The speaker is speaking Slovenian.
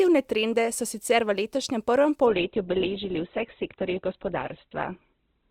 trende so sicer v letošnjem prvem polletju beležili v vseh sektorjih gospodarstva.